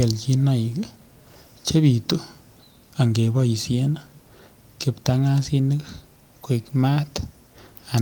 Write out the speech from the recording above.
kelchonoik chebit angeboisien kiptang'asinik koik maat